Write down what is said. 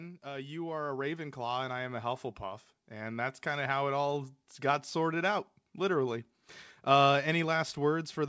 uh, you are a Ravenclaw and I am a Hufflepuff. And that's kind of how it all got sorted out, literally. Uh, any last words for